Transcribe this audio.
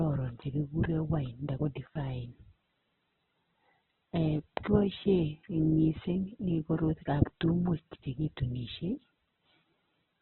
chekororon chekikuren, wine ak ko difaik eeh kiboishen mising en ikorwekab tumwek chekitunishe